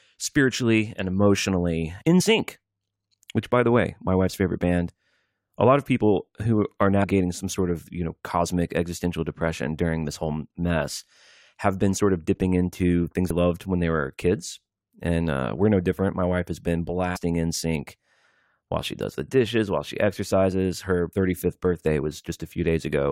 spiritually and emotionally in sync, which, by the way, my wife's favorite band. A lot of people who are navigating some sort of, you know, cosmic existential depression during this whole mess have been sort of dipping into things loved when they were kids. And uh, we're no different. My wife has been blasting NSYNC while she does the dishes, while she exercises. Her 35th birthday was just a few days ago